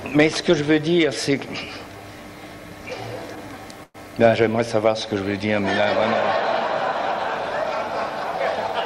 Mais ce que je veux dire, c'est. Là, ben, j'aimerais savoir ce que je veux dire, mais là, vraiment.